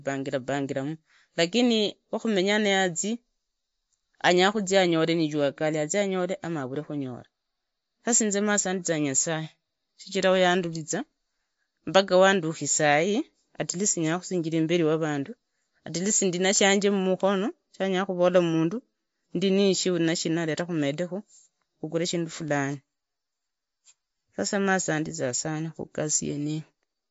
khumuringo uvura shindu shyosi na mundu arwaranga ula. Sasa igasi yeneyi yakhanyi sana, sana sana yakhunikhira ziaibu, sijui ndari mbeenzena dawe vujira igasi iyi khari mundu yo naambola igasi iyi ya khonya. Khori yavora yu musominyira vama.